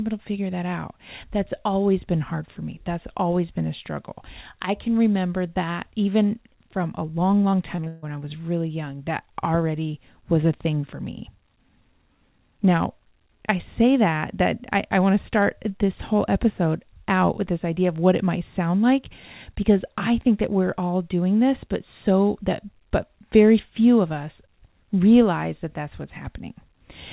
able to figure that out. That's always been hard for me. That's always been a struggle. I can remember that even from a long long time ago when I was really young that already was a thing for me. Now, I say that that I, I want to start this whole episode out with this idea of what it might sound like because I think that we're all doing this, but so that, but very few of us realize that that's what's happening.